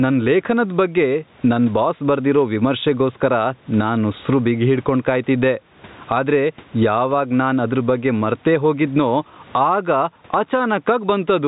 ನನ್ ಲೇಖನದ್ ಬಗ್ಗೆ ನನ್ ಬಾಸ್ ಬರ್ದಿರೋ ವಿಮರ್ಶೆಗೋಸ್ಕರ ನಾನ್ ಉಸ್ರು ಬಿಗಿಹಿಡ್ಕೊಂಡ್ ಕಾಯ್ತಿದ್ದೆ. ಆದ್ರೆ ಯಾವಾಗ್ ನಾನ್ ಅದ್ರ್ ಬಗ್ಗೆ ಮರ್ತೇಹೋಗಿದ್ನೋ ಆಗ ಅಚಾನಕ್ಕಾಗ್ ಬಂತದು!